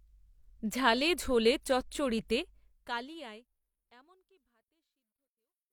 ঝালে ঝোলে চচ্চড়িতে, কালিয়ায়, এমনকী ভাতে, সিদ্ধতেও